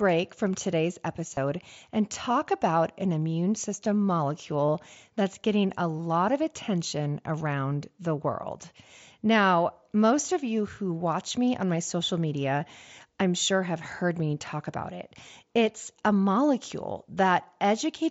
break from today's episode and talk about an immune system molecule that's getting a lot of attention around the world. Now, most of you who watch me on my social media, I'm sure have heard me talk about it. It's a molecule that educates